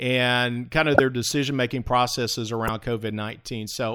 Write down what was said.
and kind of their decision making processes around COVID 19. So,